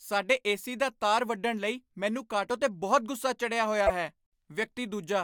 ਸਾਡੇ ਏਸੀ ਦਾ ਤਾਰ ਵੱਢਣ ਲਈ ਮੈਨੂੰ ਕਾਟੋ 'ਤੇ ਬਹੁਤ ਗੁੱਸਾ ਚੜ੍ਹਿਆ ਹੋਇਆ ਹੈ ਵਿਅਕਤੀ ਦੂਜਾ